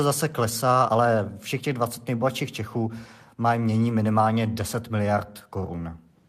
zase klesá, ale všech těch 20 nejbohatších Čechů má mění minimálně 10 miliard korun.